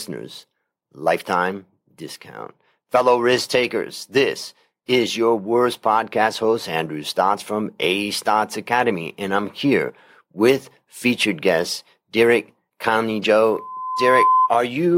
listeners lifetime discount. Fellow risk takers, this is your worst podcast host, Andrew Stotz from A Stotz Academy, and I'm here with featured guest Derek Conley Joe. Derek, are you